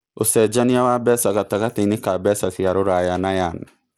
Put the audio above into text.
ũcenjanĩa wa mbeca gatagatĩinĩ ka mbeca cia rũraya na yan